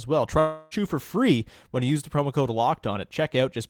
well. Try Chew for free when you use the promo code locked on at checkout. Just